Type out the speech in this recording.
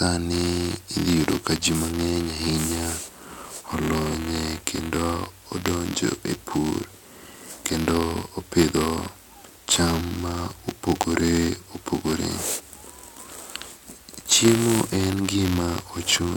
saa ni idhi yudo ka ji mangeny ainya olonye kendo odonjo e pur kendo opidho cham ma opogore opogore. Chiemo en gi ma ochuno